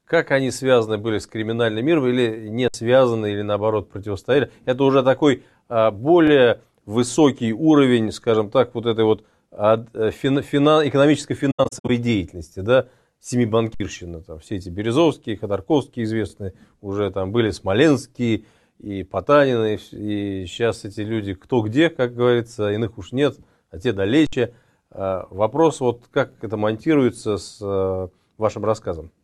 как они связаны были с криминальным миром или не связаны, или наоборот противостояли, это уже такой а, более высокий уровень, скажем так, вот этой вот а, э, финан, экономическо-финансовой деятельности, да, семи банкирщина, там все эти Березовские, Ходорковские известные, уже там были Смоленские и Потанины, и сейчас эти люди кто где, как говорится, иных уж нет, а те далече. Э, вопрос, вот как это монтируется с э, вашим рассказом?